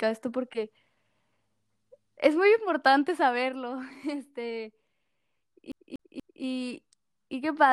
esto porque es muy importante saberlo, este, y, y qué